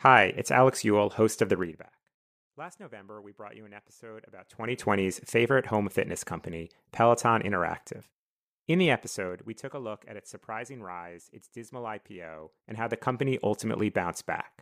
Hi, it's Alex Eule, host of The Readback. Last November, we brought you an episode about 2020's favorite home fitness company, Peloton Interactive. In the episode, we took a look at its surprising rise, its dismal IPO, and how the company ultimately bounced back.